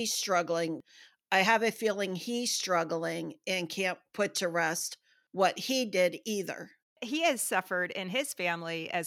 struggling I have a feeling he's struggling and can't put to rest what he did either. He has suffered in his family as